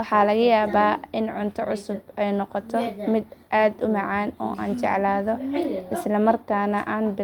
Waxaa laga yaabaa in cunto cusub ay noqoto mid aad u macaan oo aan jeclaado, isla markaana aan